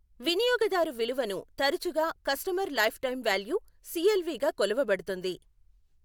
వినియోగదారు విలువను తరచుగా customer lifetime value, CLV గా కొలవబడుతుంది.